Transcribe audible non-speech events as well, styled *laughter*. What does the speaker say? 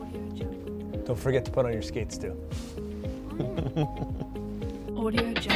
Don't forget to put on your skates too. *laughs* Audio